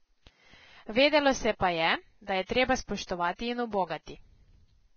Vedelo se pa je, da je treba spoštovati in ubogati.